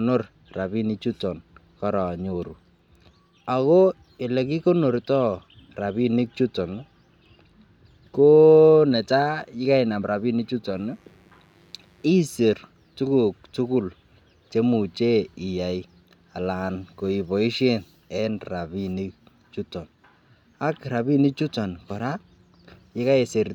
rabinik Chuton karanyoru ako olekikonortoi rabinik chuton ko netai komakonor rabinik chuton isir tukuk tukul muche iyai Alan en rabinik ak rabinik chuton kora yegaisir